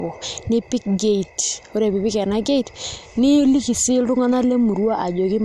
nipik gate ore pee ipik ena gate niliki sii iltung'anak lemurua ajoki